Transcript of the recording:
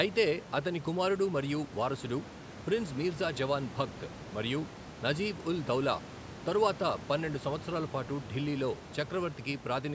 అయితే అతని కుమారుడు మరియు వారసుడు ప్రిన్స్ మీర్జా జవాన్ భక్త్ మరియు నజీబ్ ఉల్ దౌలా తరువాత పన్నెండు సంవత్సరాల పాటు ఢిల్లీలో చక్రవర్తికి ప్రాతినిధ్యం